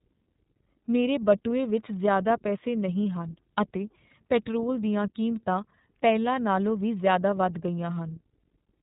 ਮੇਰੇ ਬਟੂਏ ਵਿੱਚ ਜ਼ਿਆਦਾ ਪੈਸੇ ਨਹੀਂ ਹਨ ਅਤੇ ਪੇਟਰੋਲ ਦੀਆਂ ਕੀਮਤਾਂ ਪਹਿਲਾਂ ਨਾਲੋਂ ਵੀ ਜ਼ਿਆਦਾ ਵੱਧ ਗਈਆ ਹਨ।